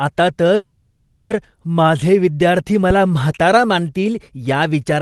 आता तर, माझे विद्यार्थी मला प्राचीन मानतील या विचाराने